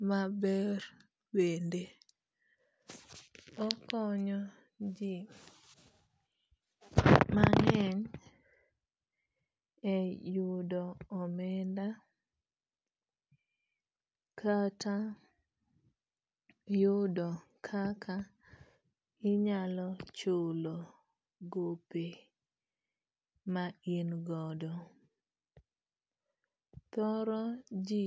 maber bende. Okonyo ji mang'eny e yudo omenda kata yudo kaka inyalo chulo gope ma ingodo. Thoro